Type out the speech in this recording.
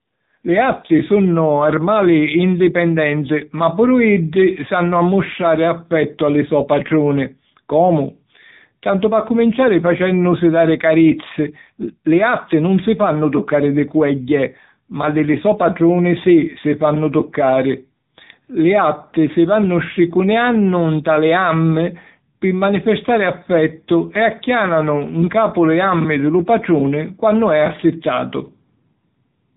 Li gatti sunnu armali indipendenti ma puru iddi sannu ammustrari affettu a li so' patruni. Comu? Tantu p'accuminciari, facènnusi dari carizzi. Li gatti nun si fannu tuccari di cuegghiè; ma di li so' patruni sì, si fannu tuccari. Li gatti si vannu stricuniannu nta li gammi pi manifestari affettu e acchiànanu ncapu li gammi di lu patruni quannu è assittatu.